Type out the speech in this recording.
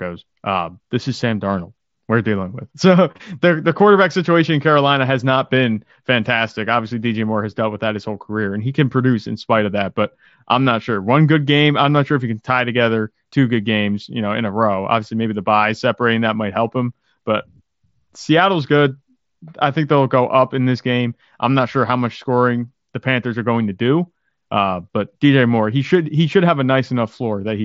uh, this is Sam Darnold we're dealing with. So the the quarterback situation in Carolina has not been fantastic. Obviously, DJ Moore has dealt with that his whole career, and he can produce in spite of that. But I'm not sure. One good game, I'm not sure if he can tie together two good games, you know, in a row. Obviously, maybe the bye separating that might help him. But Seattle's good. I think they'll go up in this game. I'm not sure how much scoring the Panthers are going to do. Uh, but DJ Moore, he should he should have a nice enough floor that he